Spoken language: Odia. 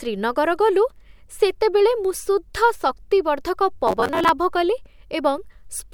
ଶ୍ରୀନଗର ଗଲୁ, ସେତେବେଳେ ମୁଁ ଶୁଦ୍ଧ ଶକ୍ତିବର୍ଦ୍ଧକ ପବନ ଲାଭ କଲି ଏବଂ